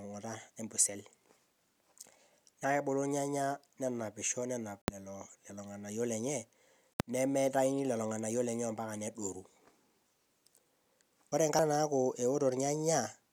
toong'ata embosel naa kebulu ilnyanya nenapisho nenap ilng'anayio lenye nemeitaini lelo ng'anayio lenye mbaka nedoru, oree enkata naoto ilnyenya